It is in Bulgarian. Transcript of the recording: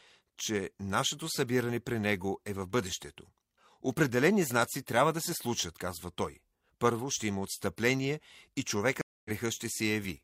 че нашето събиране при него е в бъдещето. Определени знаци трябва да се случат, казва той. Първо ще има отстъпление и човекът греха ще се яви.